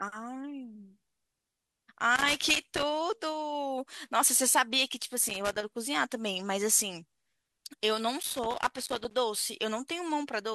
Ai. Ai, que tudo! Nossa, você sabia que, tipo assim, eu adoro cozinhar também, mas assim, eu não sou a pessoa do doce. Eu não tenho mão pra